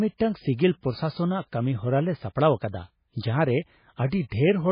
ᱢᱤᱫᱴᱟᱝ ᱥᱤᱜᱤᱞ ᱯᱨᱚᱢᱚᱥᱚᱱᱟᱞ ᱠᱟᱹᱱᱤᱦᱚᱨᱟ ᱞᱮ ᱥᱟᱯᱲᱟᱣ ᱟᱠᱟᱫᱟ ᱡᱟᱦᱟᱸᱨᱮ ᱟᱹᱰᱤ ᱰᱷᱮᱨ ᱦᱚᱲ